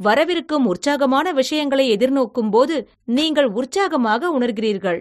வரவிருக்கும் உற்சாகமான விஷயங்களை எதிர்நோக்கும்போது நீங்கள் உற்சாகமாக உணர்கிறீர்கள்